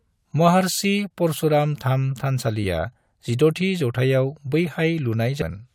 महार्षि परशुराम धाम थानसालिआ 16 थि जौथाइआव बैहाय लुनाइ जादोंमोन।